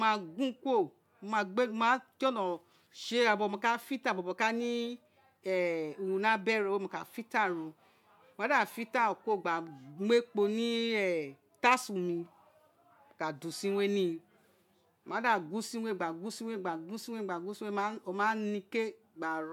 ma gun kuri mo ma gbe mo ma jolo se ira bobo mo ka filter mo la la mu urun ni abe ro mo ka filter ro kurt gba mu ekpo ni utasun mi mo ka da usin lee ni no ma da gun usin we gba gun we o run ni kekere gbaro